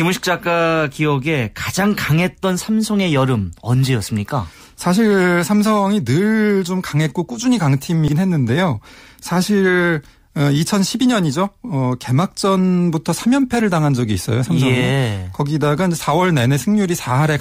김우식 작가 기억에 가장 강했던 삼성의 여름 언제였습니까? 사실 삼성이 늘 좀 강했고 꾸준히 강팀이긴 했는데요. 사실 2012년이죠. 어, 어, 개막전부터 3연패를 당한 적이 있어요. 삼성이. 예. 거기다가 이제 4월 내내 승률이 4할에